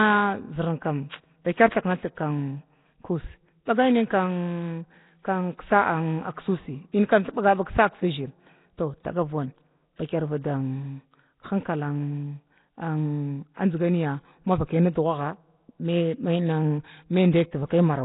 amma zərin kam dakair thakmathg mini kusa, ənkam thakne nini sa'a uusi kisa zhila bagar ban hankalan a zigani mavakai dughaga mai diga tivakai maroba